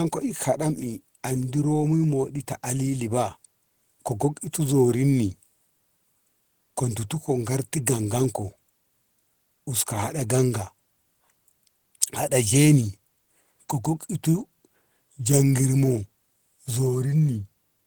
ki kaɗam i an duro mu moɗi ta ali liba ko gogɗi ti zorin ni ka duti ka guri zorin ni ka duti ka garti gangan ko uska hada ganga haɗa jeni ku gok itu jan gir mo zorin ni